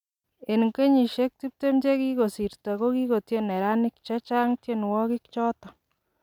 En kenyisiek tiptem chekikosirto kokikotien neranik chechang tienwokik choton.